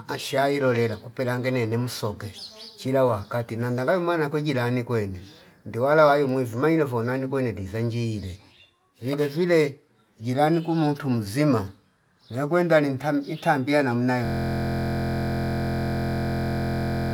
ahh shairo rela kupelange nene msope chila wakati nanda ndayumana kwe jilani kwene ndiwala wayu mwivi mailevo nani kweneli liza njile vile vile jilani kumuntu mzima nakwenda ali ntamu itambia namnayo